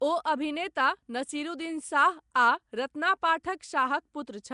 ओ अभिनेता नसीरुद्दीन शाह आ रत्ना पाठक शाहक पुत्र